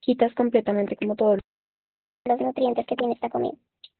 quitas completamente como todos los nutrientes que tiene esta comida.